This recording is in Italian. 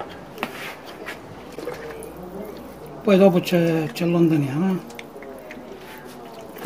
poi dopo ci allontaniamo. Eh.